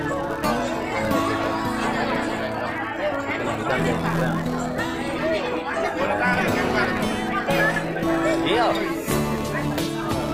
Nah, di mana